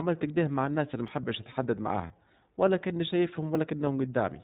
عملت اكده مع الناس الي محبش اتحدد معاهم، ولا كاني شايفهم ولا كانهم جدامي